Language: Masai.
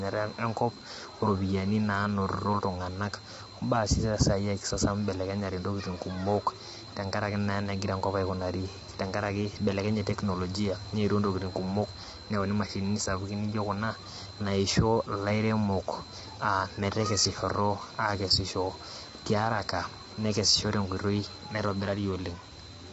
enkop orpiyani nainoto ltunganak, amu ibelekenyate ntokitin kumok tenkaraki na enegira enkop aikunari tenkaraki ibelekenye ntokitin kumok neyauni mashinini sapukin naijo kuna naisho lairemok metekesishoto akesisho tearaka nekesisho tenkoitoi naitobirari oleng.